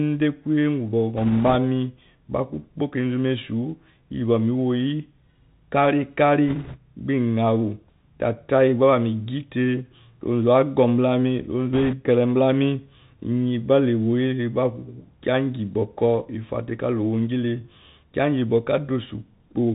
nda iyi boko mewoyi ka kari gba a nyawu tatai gba ba megi tei onzu wa yikile mba la me onzu wa gourmba la me nyi gba lawoyile gba aku kiya ngi bokour ifate kalowo ngile kaiya ngi boko ada osukpo